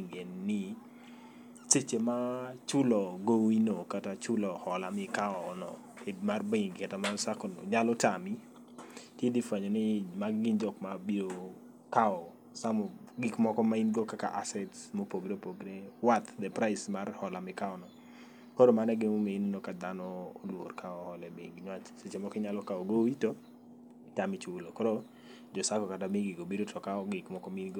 bengi en ni seche ma chulo gowino kata chulo hola mikawo no mar bengi kata mar Sacco no nyalo tami, tishi fwenyo ni magi gin jokma biro kawo some of gikmoko main go kaka assets mopogre opogre worth the price mar hola mikawono. Koro mano e gimomiyo ineno ka dhano oluor kawo hola e bengi niwach seche moko inyakawo gowi to tami chulo. Koro jo Sacco kata mi gigo biro to kawo gik moko miin